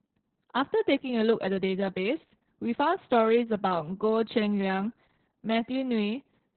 after taking a look at the database we found stories about Goh Cheng Liang Matthew Ngui